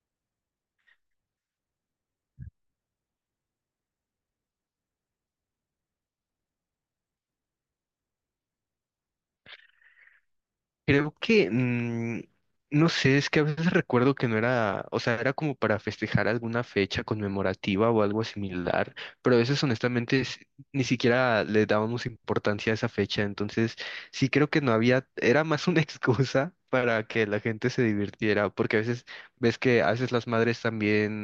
Creo que, mm, no sé, es que a veces recuerdo que no era, o sea, era como para festejar alguna fecha conmemorativa o algo similar, pero a veces honestamente s- ni siquiera le dábamos importancia a esa fecha, entonces sí creo que no había, era más una excusa para que la gente se divirtiera, porque a veces ves que a veces las madres también